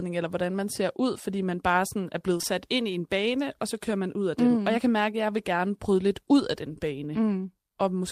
eller hvordan man ser ud, fordi man bare sådan er blevet sat ind i en bane, og så kører man ud af den. Mm. Og jeg kan mærke, at jeg vil gerne bryde lidt ud af den bane, mm. og måske